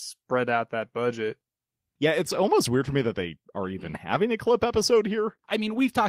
spread out that budget. Yeah, it's almost weird to me that they are even having a clip episode here. I mean, we've talked